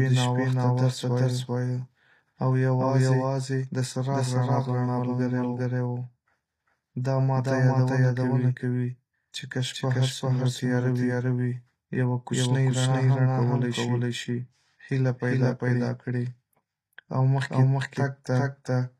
د شپې ناوخته درس وایه او یوازې د څراغ رڼا به مې ملګرې وه. دا ماته یادونه کوي چې که شپه هر څومره تیاره وي، یوه کوچنۍ رڼا هم کولی شي هیله پیدا کړي او مخکې تګ ته